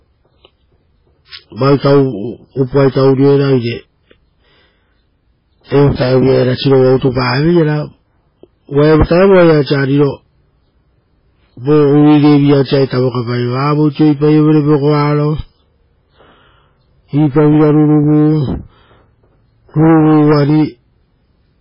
Vaoita uupoa urioera, vo vutaia era sirova utupaveiera, uva evo vutaia oia osiavouruireiviia osa vokapaio, vavoisoi vegoaro osa vokapaio, ipavira, ora vo rovopa ruruvu,